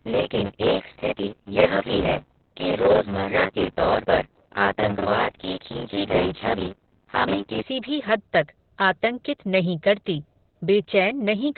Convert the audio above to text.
लेकिन एक स्थिति यह भी है, कि रोज़मर्रा के तौर पर, आतंकवाद की खींची गयी छवि, हमें किसी भी हद तक, आतंकित नहीं करती, बेचैन नहीं